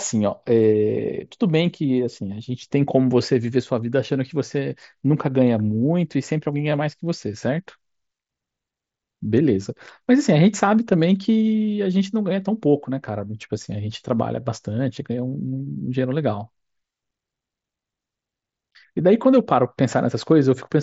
assim, ó. é, Tudo bem que, assim, a gente tem como você viver sua vida achando que você nunca ganha muito e sempre alguém ganha mais que você, certo? Beleza. Mas, assim, a gente sabe também que a gente não ganha tão pouco, né, cara? Tipo assim, a gente trabalha bastante, ganha um um dinheiro legal. E daí, quando eu paro pra pensar nessas coisas, eu fico pensando